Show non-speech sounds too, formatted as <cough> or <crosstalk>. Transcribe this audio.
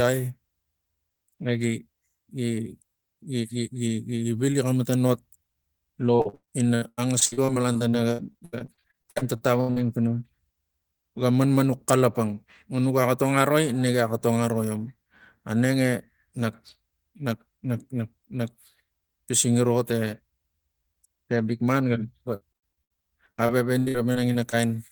eai egi- gi- gi- gi vili xematan ot lo ina angasigom malan tana ga- ga kain tatau aneng pana ga manmanux xalapang vo nug axotonga roi negi axotongaroiom aneng e nak- nak- nak- nak- nak pising giro te- te bikman <noise> ga- ga- ga avevenira panangaina kain